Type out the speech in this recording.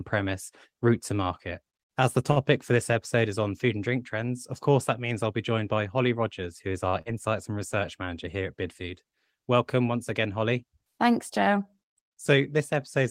premise route to market. As the topic for this episode is on food and drink trends, of course, that means I'll be joined by Holly Rogers, who is our Insights and Research Manager here at BidFood. Welcome once again, Holly. Thanks, Joe. So, this episode's